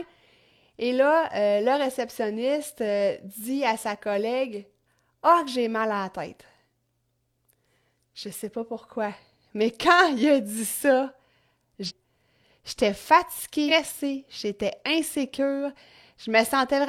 Et là, le réceptionniste dit à sa collègue Ah, oh, que j'ai mal à la tête. Je sais pas pourquoi, mais quand il a dit ça, J'étais fatiguée, stressée, j'étais insécure, je me sentais